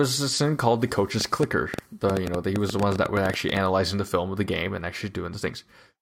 was this thing called the coach's clicker. The you know he was the ones that were actually analyzing the film of the game and actually doing the things.